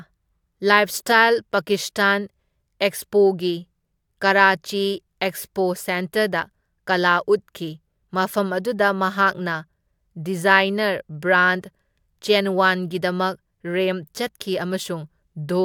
lifestyle Pakistan ꯑꯦꯛꯁꯄꯣꯒꯤ Karachi expo ꯁꯦꯟꯇꯔꯗ ꯀꯂꯥ ꯎꯠꯈꯤ, ꯃꯐꯝ ꯑꯗꯨꯗ ꯃꯍꯥꯛꯅ ꯗꯤꯖꯥꯏꯅꯔ ꯕ꯭ꯔꯥꯟꯗ ꯆꯦꯟꯋꯥꯟꯒꯤꯗꯃꯛ ꯔꯦꯝꯞ ꯆꯠꯈꯤ ꯑꯃꯁꯨꯡ ꯙꯣꯜ